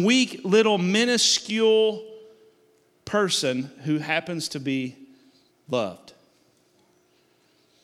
weak, little, minuscule person who happens to be loved.